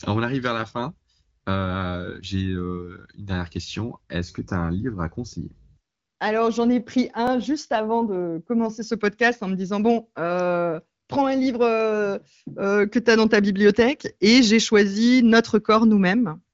on arrive vers la fin. J'ai une dernière question. Est-ce que tu as un livre à conseiller alors, j'en ai pris un juste avant de commencer ce podcast en me disant, bon, euh, prends un livre euh, euh, que tu as dans ta bibliothèque et j'ai choisi Notre corps nous-mêmes.